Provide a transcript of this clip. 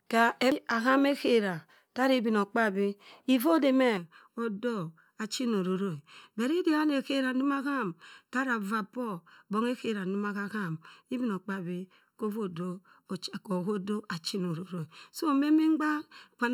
Ho aham etera ghi ibinokpabi iffo odemẹ ọdọ achina aroro e but idi họ ana echera ndoma aham tara vaa pọr bongha eghera ndoma hagham, ibinokpabi họ hodobachinororo e so imbenbi mgbak kwanọng